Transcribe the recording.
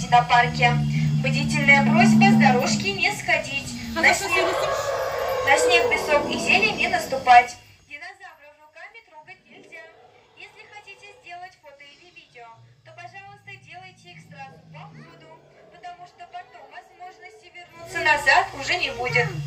динопарке. Водительная просьба с дорожки не сходить, а на снег, на снег, песок и зелень не наступать. Динозавров руками трогать нельзя. Если хотите сделать фото или видео, то, пожалуйста, делайте их сразу по входу, потому что потом возможности вернуться назад уже не будет.